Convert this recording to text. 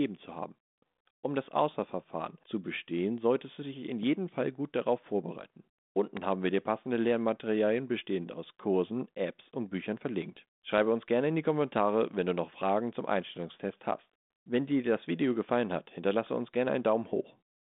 zu haben. Um das Auswahlverfahren zu bestehen, solltest du dich in jedem Fall gut darauf vorbereiten. Unten haben wir dir passende Lernmaterialien bestehend aus Kursen, Apps und Büchern verlinkt. Schreibe uns gerne in die Kommentare, wenn du noch Fragen zum Einstellungstest hast. Wenn dir das Video gefallen hat, hinterlasse uns gerne einen Daumen hoch.